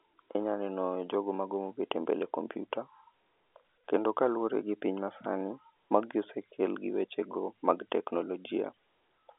inya neno jogo mago mobet e mbele kompyuta. Kendo kaluwore gi piny ma sani, magi osekel gi weche go mag teknolojia.